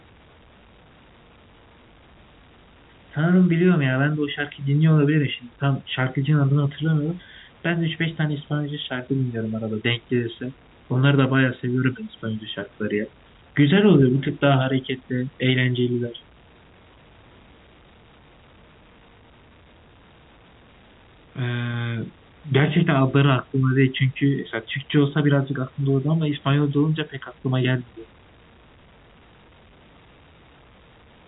Sanırım biliyorum ya. Ben de o şarkı dinliyor olabilirim şimdi. Tam şarkıcının adını hatırlamıyorum. Ben de 3-5 tane İspanyolca şarkı dinliyorum arada denk gelirse. Onları da bayağı seviyorum ben İspanyolca şarkıları ya. Güzel oluyor. Bir tık daha hareketli, eğlenceliler. Ee, gerçekten adları aklıma değil. Çünkü mesela Türkçe olsa birazcık aklımda olurdu ama İspanyolca olunca pek aklıma gelmiyor.